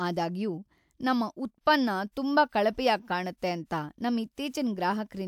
ಆದಾಗ್ಯೂ, ನಮ್ಮ ಉತ್ಪನ್ನ ತುಂಬಾ ಕಳಪೆಯಾಗಿ ಕಾಣತ್ತೆ ಅಂತ ನಮ್ಮ ಇತ್ತೀಚಿನ ಗ್ರಾಹಕ್ರಿಂದ